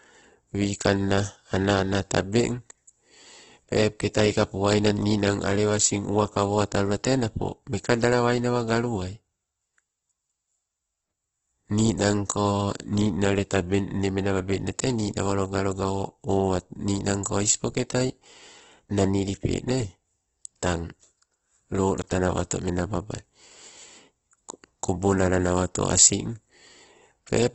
Wikangna ana ana tabeng. Repoketai ke poainan. Alewa asin uwakawotalula te napo meka dalawaina galuwai. Ninangko ninna ule tabeng nne mena babe nna te ninawalo agaloga ninangko ispoketai nanilipe ne, tang lolota nawato menababai. Kobonala nawato asin